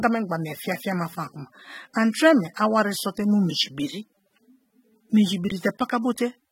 angamengba mie fiafia ma fam kuma ani tre me a wari so te mu minj biri, minji biri te paka bo te